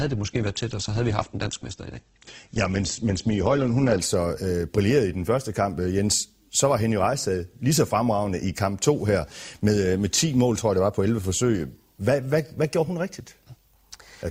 det måske været tæt, og så havde vi haft en dansk mester i dag. Ja, mens, mens Mie Højlund, hun altså øh, brillerede i den første kamp, Jens, så var Henny Rejstad lige så fremragende i kamp 2 her, med, med 10 mål, tror jeg det var, på 11 forsøg. Hvad, hvad, hvad gjorde hun rigtigt? Øh,